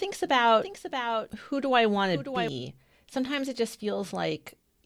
thinks about who do I want to be. Sometimes it just feels like